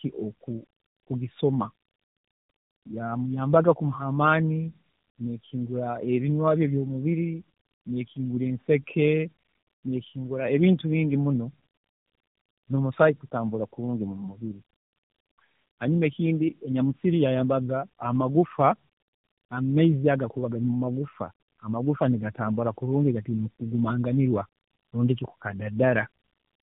ki okugisoma. Yamuyambaga okumuha amaani, nekingura ebinywa bye byomumubiri, nekingura enseke, nekingura ebintu bingi muno, n'omusaayi gutambura kurungi mumubiri. Hanyuma ekindi enyamusiri yayambaga amagifwa n'amaizi agakuba gari mumagufwa, amagufwa nigatambura kulungi gataine kugumanganirwa rundi ki kukadadara